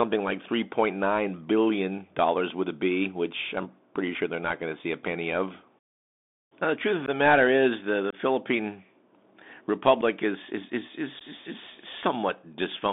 something like 3.9 billion dollars with a B, which I'm pretty sure they're not going to see a penny of now, uh, the truth of the matter is the, the Philippine Republic is, is, is, is, is somewhat